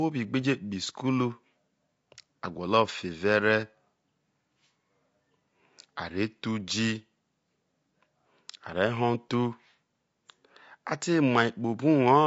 gbeje kpoho isukulu a gwolo fe vere a re tho uji, a re ho uthu a te mu ai kpobo uwor